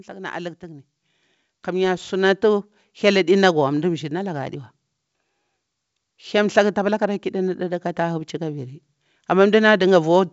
thaku na aluktini. Kamiya sunati hyel adi nagawa ndir nji nalaga adiwa. Hyel thlatku tapala abir kara kidini tahu pchi kah viri, ama ndah dinga vu